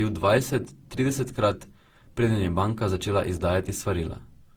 dvajset, tridesetkrat, preden je banka začela izdajati svarila.